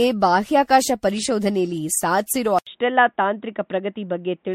ಬಾಹ್ಯಾಕಾಶ ಪರಿಶೋಧನೆಲಿ ಸಾಧ್ಸಿರೋ ಅಷ್ಟೆಲ್ಲಾ ತಾಂತ್ರಿಕ ಪ್ರಗತಿ ಬಗ್ಗೆ